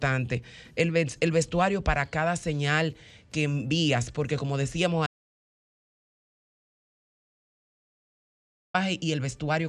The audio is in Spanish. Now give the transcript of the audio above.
importante. El, el vestuario para cada señal que envías, porque como decíamos lenguaje y el vestuario